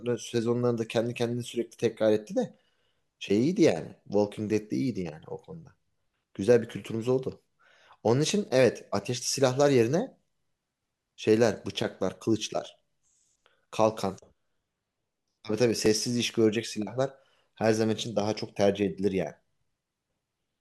dö- sezonlarında kendi kendini sürekli tekrar etti de şey iyiydi yani. Walking Dead de iyiydi yani o konuda. Güzel bir kültürümüz oldu. Onun için evet ateşli silahlar yerine şeyler bıçaklar, kılıçlar, kalkan Tabii tabii sessiz iş görecek silahlar her zaman için daha çok tercih edilir yani.